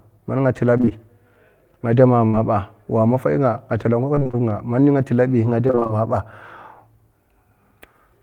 man tela kon ngada mamaba